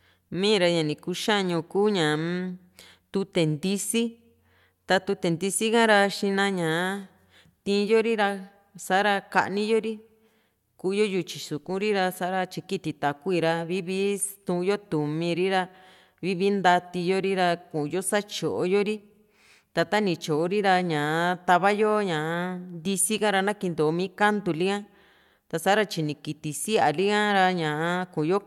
mii ra ña ni kuxañu kuu ña tute ntisi ta tute ntisi ka ra xina ñaa tii´nyo ri ra sa´ra kani yo ri kuu´yo yutyi sukuri ra sa´ra tyi kiti takui ra vii vii tuu´n yo tumi ri ra vii vii ntatiyo ri ra kuuyo satyo yo ri ta ta ni tyooro ra ñaa tava yo ñaa ntisi ka ra kinto mi kantu lika ta sa´ra tyini kiti siali ha ra ñaa kuu yo